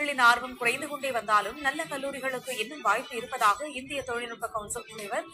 ஆர்வம் குறைந்து கொண்டே வந்தாலும் நல்ல கல்லூரிகளுக்கு இன்னும் வாய்ப்பு இருப்பதாக இந்திய தொழில்நுட்ப கவுன்சில் தலைவர்